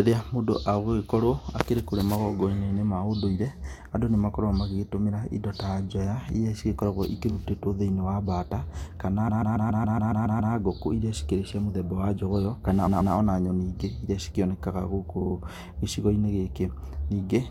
Rĩrĩa mũndũ agũgĩkorwo akĩrĩ kũrĩa magongona-inĩ ma ũndũĩre, andũ nĩmagĩkoragwo magĩgĩtũmĩra indo ta njoya ĩrĩa ĩgĩkoragwo ĩkirutĩtwo thĩiniĩ wa mbata, kana ngũkũ irĩa cikĩrĩ cia mũthemba wa njogoyo kana ona nyoni ĩngĩ irĩa cikĩonekaga gũkũ gĩcigo-inĩ gĩkĩ. Nĩnge